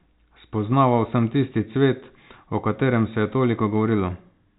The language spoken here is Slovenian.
Spoznaval sem tisti cvet, o katerem se je toliko govorilo.